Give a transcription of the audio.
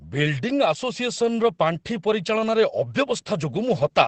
Building ଆସୋସିଏସନ୍‌ର ପାଣ୍ଠି ପରିଚାଳନାରେ ଅବ୍ୟବସ୍ଥା ଯୋଗୁଁ ମୁଁ ହତାଶ।